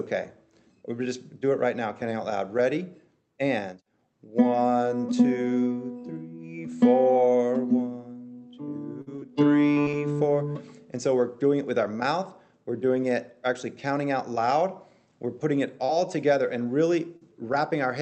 okay. We will just do it right now, counting out loud. Ready? And one, two, three, four. One, two, three, four. And so we're doing it with our mouth. We're doing it actually counting out loud. We're putting it all together and really wrapping our